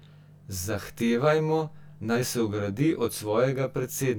Zahtevajmo, naj se ogradi od svojega predsednika.